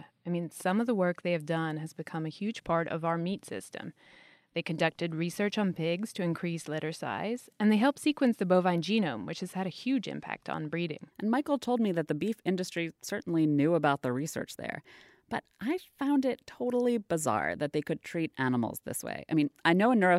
I mean, some of the work they have done has become a huge part of our meat system. They conducted research on pigs to increase litter size, and they helped sequence the bovine genome, which has had a huge impact on breeding. And Michael told me that the beef industry certainly knew about the research there. But I found it totally bizarre that they could treat animals this way. I mean, I know a